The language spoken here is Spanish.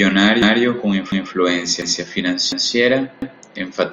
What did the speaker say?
millonario con influencia financiera, enfatizó